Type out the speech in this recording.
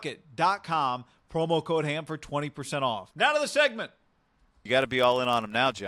untuckit.com, promo code HAM for 20% off. Now to the segment. You got to be all in on them now,